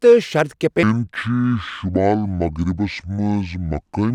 تہٕ شردٗكپین چِھ شُمال مغرِبس منٛز مقٲمی